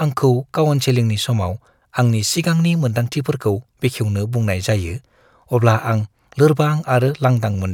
आंखौ काउनसेलिंनि समाव आंनि सिगांनि मोन्दांथिफोरखौ बेखेवनो बुंनाय जायो, अब्ला आं लोरबां आरो लांदां